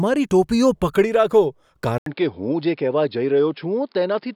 તમારી ટોપીઓ પકડી રાખો, કારણ કે હું જે કહેવા જઈ રહ્યો છું તેનાથી